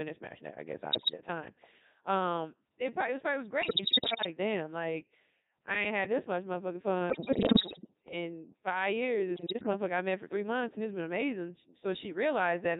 and smashing i guess obviously that time um it probably it was probably was great and she's probably like damn like i ain't had this much motherfucking fun with him in five years and this motherfucker i met for three months and it's been amazing so she realized that and